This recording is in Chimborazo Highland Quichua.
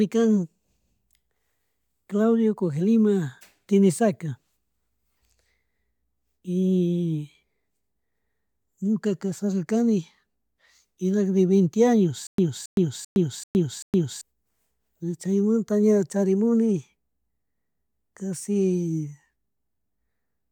kan Claudio Cujilema Tenesaca y ñukaka casararki edad de vente años, chaymunta ña charimuni casi